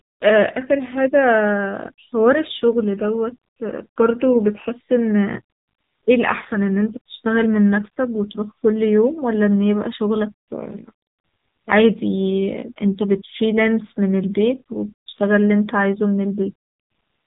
آه، اخر حاجة حوار الشغل دوت آه، برضو بتحس ان ايه الأحسن ان انت تشتغل من مكتب وتروح كل يوم ولا ان يبقى شغلك آه، عادي انت بتفريلانس من البيت وبتشتغل اللي انت عايزه من البيت